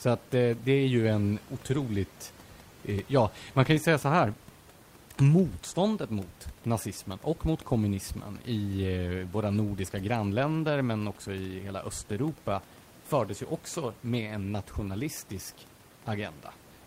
Så att eh, det är ju en otroligt... Ja, man kan ju säga så här motståndet mot nazismen och mot kommunismen i eh, våra nordiska grannländer men också i hela Östeuropa fördes ju också med en nationalistisk agenda.